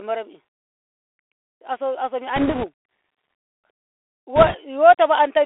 maram'i aso- asomi me andibu Wai yotoma anto